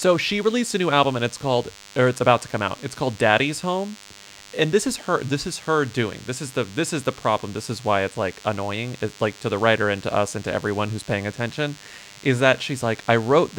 so she released a new album and it's called or it's about to come out. It's called Daddy's Home and this is her this is her doing this is the this is the problem this is why it's like annoying it's like to the writer and to us and to everyone who's paying attention is that she's like i wrote